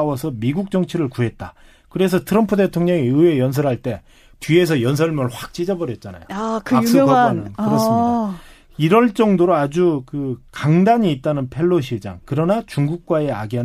싸워서 미국 정치를 구했다. 그래서 트럼프 대통령이 의회 연설할 때 뒤에서 연설문을 확 찢어버렸잖아요. 아, 그 유명한 아. 그렇습니다. 이럴 정도로 아주 그 강단이 있다는 펠로시 의장. 그러나 중국과의 악연은